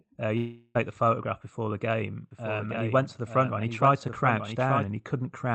uh, you take the photograph before the game, um, and he went to the front row and he tried to crouch down and he couldn't crouch